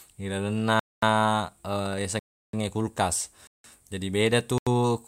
ilalenna yasengnge kulkas jadi beda tu